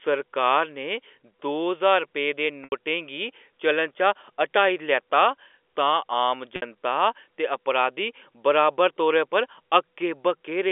सरकार ने दो ज्हार रपेंऽ दे नोटें गी चलन चा हटाई लैता तां आम जनता ते अपराधी बराबर तौरा पर हक्के-बक्के